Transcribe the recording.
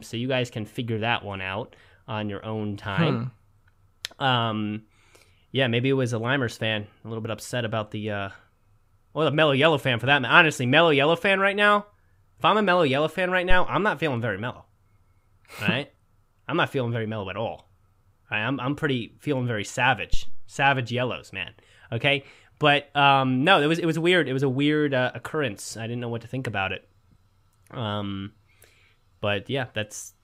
so, you guys can figure that one out on your own time. Hmm. Um, yeah, maybe it was a Limers fan, a little bit upset about the. Uh, well, the Mellow Yellow fan for that. Honestly, Mellow Yellow fan right now, if I'm a mellow yellow fan right now, I'm not feeling very mellow. right? right? I'm not feeling very mellow at all. all right? I'm I'm pretty feeling very savage. Savage yellows, man. Okay? But um no, it was it was weird. It was a weird uh, occurrence. I didn't know what to think about it. Um but yeah, that's